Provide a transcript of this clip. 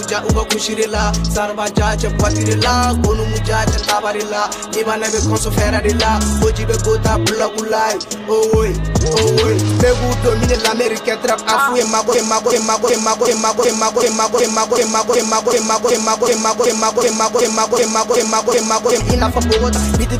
sabuja uga kushirila sarba jache kwatirila gonu mujache tabarila ibana be konso ferarila oji be gota pula kula oh oi oh oi megu domine l'amerique trap afu e mago ina fa bogot Biti